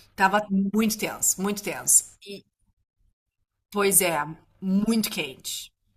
Tava muito tenso, muito tenso. E, pois é, muito quente,